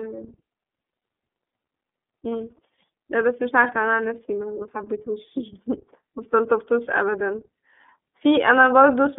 مم. لا بس مش عارفة أنا عن نفسي ما ما حبيتهوش ما استلطفتوش أبدا في أنا برضو